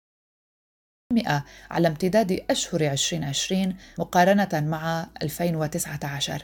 على امتداد أشهر 2020 مقارنة مع 2019